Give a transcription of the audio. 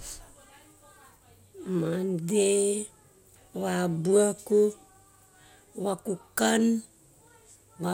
Monday, vabuaku, vakukan,